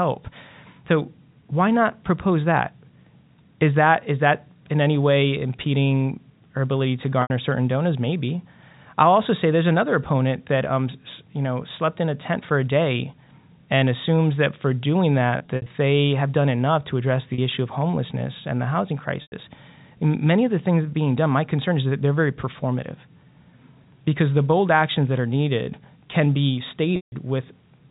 help. So, why not propose that? Is that is that in any way impeding her ability to garner certain donors? Maybe. I'll also say there's another opponent that um, you know slept in a tent for a day and assumes that for doing that that they have done enough to address the issue of homelessness and the housing crisis. many of the things being done, my concern is that they're very performative because the bold actions that are needed can be stated with